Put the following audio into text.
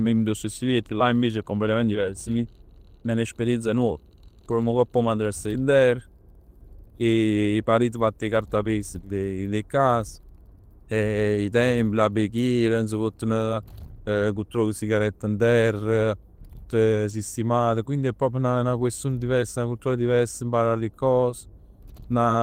durmimm dint 'o stesso liett. Là invece è completamente diverso. È n'esperienza nuova. Duorm ngopp 'o matarass n'terr. 'E pareti fatt 'e cartapest dint 'e case, i templi, la preghiera, insomm, nun votteno, nun truov sigarette n'terr. Tutte sistimate, quindi è 'na situazion diversa, 'na cultura diversa, m'pari 'e cos.